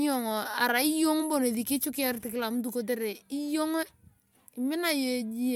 yongoo arai iyong bon kichukiarit kila mtu kotore. iyong imina yong ejie.